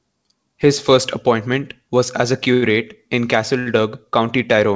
His first appointment was as a Curate in Castlederg, County Tyrone.